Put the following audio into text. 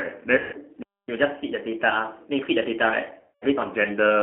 then you just feed the data then you feed the data right based on gender